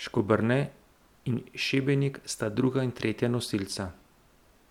Škoberne in Šebenik sta druga in tretja nosilca.